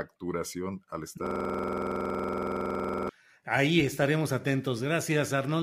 facturación al Estado, Ahí estaremos atentos. Gracias, Arnoldo.